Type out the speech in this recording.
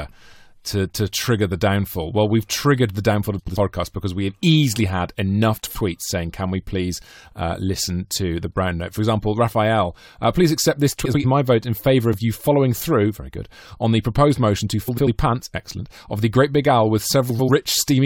Yeah to to trigger the downfall. Well, we've triggered the downfall of this podcast because we have easily had enough tweets saying, "Can we please uh, listen to the Brown Note?" For example, Raphael, uh, please accept this tweet as my vote in favour of you following through. Very good on the proposed motion to fill the pants. Excellent of the Great Big Owl with several rich steamy